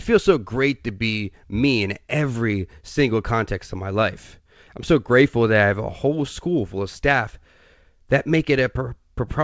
It feels so great to be me in every single context of my life. I'm so grateful that I have a whole school full of staff that make it a pr-